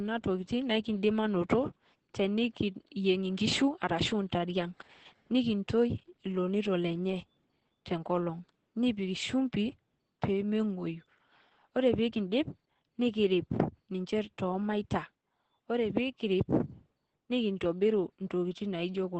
kuna tokiting naa ekindim aanoto tenikiyieng inkishu orashu ntariang nikintoi ilonito lenche enkolong nikipik shumpi pee mengwoyu. ore pee kindip nikirip ninche toomaita ,ore pee kirip nikintobiru ntokiting naijo